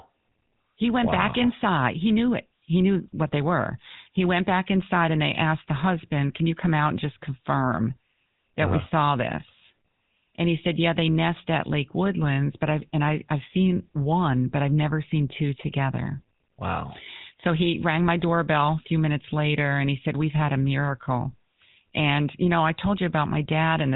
He went wow. back inside. He knew it. He knew what they were. He went back inside, and they asked the husband, "Can you come out and just confirm that uh-huh. we saw this?" And he said, yeah, they nest at Lake Woodlands, but I've, and I, I've seen one, but I've never seen two together. Wow. So he rang my doorbell a few minutes later and he said, We've had a miracle. And, you know, I told you about my dad and